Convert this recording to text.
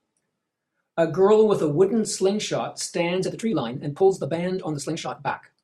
A girl with a wooden slingshot stands at the tree line and pulls the band on the slingshot back